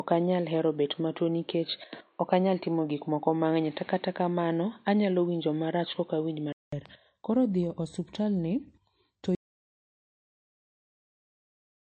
ok anyal hero bet matuo nikech ok anyal timo gik moko mang'eny. To kata kamano, anyalo winjo marach kok awinj maber. Koro dhiyo, osuptalni toyudo